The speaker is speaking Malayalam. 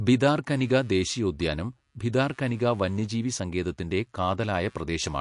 ഭിതാർകനിക ദേശീയോദ്യാനം, ഭിതാർകനിക വന്യജീവി സങ്കേതത്തിന്റെ കാതലായ പ്രദേശമാണ്.